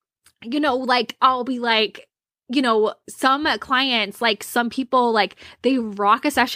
you know, like I'll be like, you know, some clients, like some people, like they rock a session